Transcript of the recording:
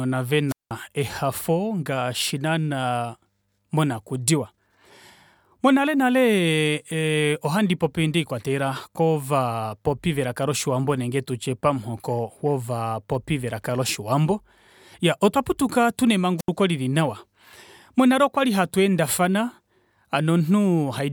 vena ehafo ngaashi naana monakudiwa monale nale oha ndipopi ndelikwaelela kovapopi velaka loshiwambo nenge tutye pamuhoko wovapopi velaka loshiwambo iya otwa putuka tuna emanguluko lili nawa monale okwali hatweendafana hano omunhu hadi